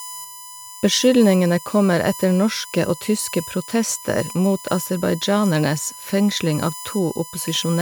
Beskyldningene kommer etter norske og tyske protester mot aserbajdsjanernes fengsling av to opposisjonelle